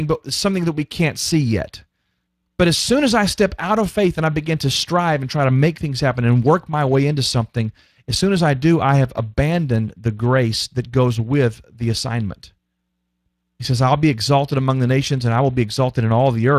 but something that we can't see yet. But as soon as I step out of faith and I begin to strive and try to make things happen and work my way into something, as soon as I do, I have abandoned the grace that goes with the assignment. He says, I'll be exalted among the nations and I will be exalted in all the